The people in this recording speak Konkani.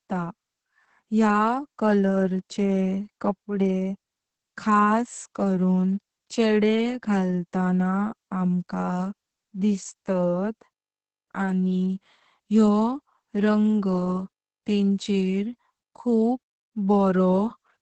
या रंगाचे कपड़े खास करुन छेडे घालताना आमका दिसत। आनी यो रंग तेन्चेर खूप बरो